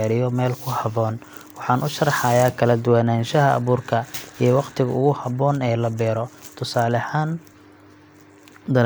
diyaariyo meel ku habboon. Waxaan u sharaxayaa kala duwanaanshaha abuurka, iyo waqtiga ugu habboon ee la beero. Tusaale ahaan,